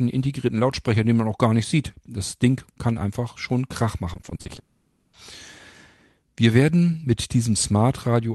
einen integrierten Lautsprecher, den man auch gar nicht sieht. Das Ding kann einfach schon Krach machen von sich Wir werden mit diesem Smart Radio